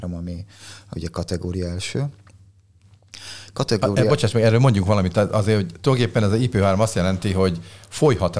ami ugye kategória első. Kategória... Eh, bocsáss meg, erről mondjuk valamit, azért, hogy tulajdonképpen ez az IP3 azt jelenti, hogy folyhat